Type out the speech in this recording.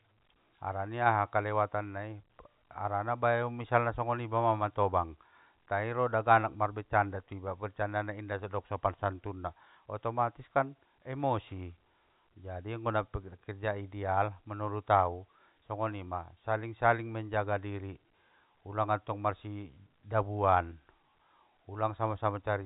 harani aha? Kalewatan nai, harana bai misalna iba mandung matobang, tai ro daganak marbecanda tu iba bercanda nai inda so adong sopan santunna, otomatis kan emosi! Jadi anggo napekerja ideal manurut au songonima, saling saling menjaga diri, ulang antong marsidabuan, ulang sama sama cari